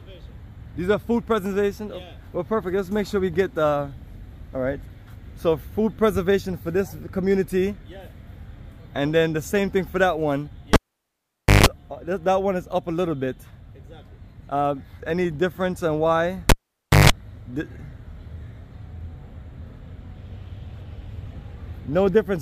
These are food preservation. Yeah. Well, perfect. Let's make sure we get the. all right. So food preservation for this community. Yeah. And then the same thing for that one. Yeah. uh, th that one is up a little bit. Exactly. Uh, any difference and why? No difference,